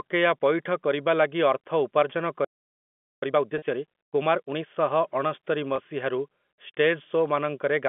ବକେୟା ପଇଠ କରିବା ଲାଗି ଅର୍ଥ ଉପାର୍ଜନ କରିବା ଉଦ୍ଦେଶ୍ୟରେ କୁମାର୍ ଉଣେଇଶ ଶହ ଅଣସ୍ତରି ମସିହାରୁ ଷ୍ଟେଜ୍ ଶୋ'ମାନଙ୍କରେ